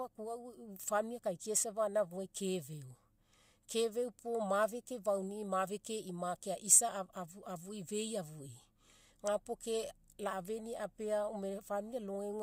afakuau family akaikiai safa gaina afuga kefeu. Kefeu puo mafe kafaunii mafe ke'ima, ke aisa afuii feii afuii ga puo ke l a'afeni apea gome famili alogai auga